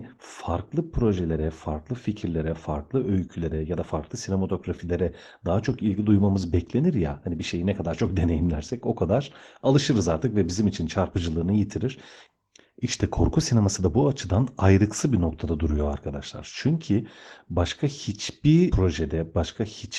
farklı projelere, farklı fikirlere, farklı öykülere ya da farklı sinematografilere daha çok ilgi duymamız beklenir ya. Hani bir şeyi ne kadar çok deneyimlersek o kadar alışırız artık ve bizim için çarpıcılığını yitirir. İşte korku sineması da bu açıdan ayrıksı bir noktada duruyor arkadaşlar. Çünkü başka hiçbir projede, başka hiçbir